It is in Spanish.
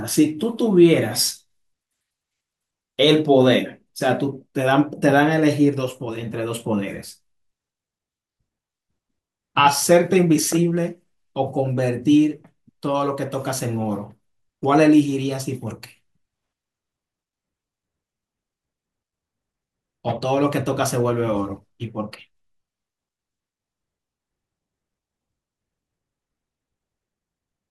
Si tú tuvieras el poder, o sea, tú te dan, te dan a elegir dos po- entre dos poderes, hacerte invisible o convertir todo lo que tocas en oro. ¿Cuál elegirías y por qué? O todo lo que tocas se vuelve oro y por qué.